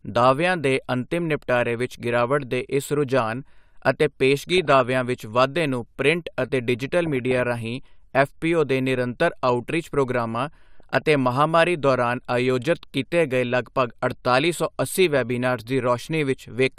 ਦਾਅਵਿਆਂ ਦੇ ਅੰਤਮ ਨਿਪਟਾਰੇ ਵਿੱਚ ਗਿਰਾਵਟ ਦੇ ਇਸ ਰੁਝਾਨ ਅਤੇ ਪੇਸ਼ਗੀ ਦਾਅਵਿਆਂ ਵਿੱਚ ਵਾਧੇ ਨੂੰ ਪ੍ਰਿੰਟ ਅਤੇ ਡਿਜੀਟਲ ਮੀਡੀਆ ਰਾਹੀਂ ਈਪੀਐਫਊ ਦੇ ਨਿਰੰਤਰ ਆਉਟਰੀਚ ਪ੍ਰੋਗਰਾਮਾਂ ਅਤੇ ਮਹਾਮਾਰੀ ਦੌਰਾਨ ਆਯੋਜਤ ਕੀਤੇ ਗਏ ਲਗਭਗ ਅੜਤਾਲੀ ਸੌ ਅੱਸੀ ਵੈਬਿਨਾਰਜ ਦੀ ਰੋਸ਼ਨੀ ਵਿੱਚ ਵੇਖਣ